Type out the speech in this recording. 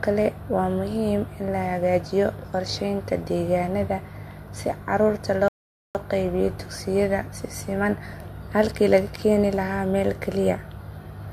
kale waa muhiim in la hagaajiyo qorsheynta deegaannada si caruurta loo qaybiyo dugsiyada si siman halkii laga keeni lahaa meel kaliya.